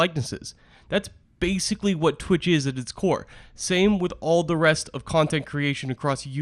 likenesses. That's basically what Twitch is at its core. Same with all the rest of content creation across